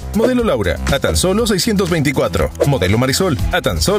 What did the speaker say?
Modelo Laura, a tan solo 624. Modelo Marisol, a tan solo